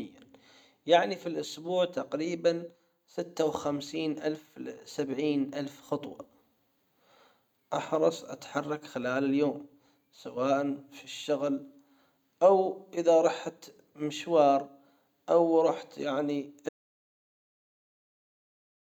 يعني في الاسبوع تقريبًا ستة وخمسين الف لسبعين الف خطوة. احرص اتحرك خلال اليوم سواء في الشغل ا و اذا رحت مشوار او رحت يعني